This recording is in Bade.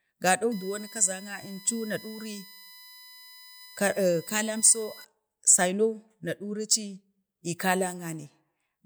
gaɗau duwan kazane əncu na ɗuri an kalanso saina na ɗurici ii kalangue,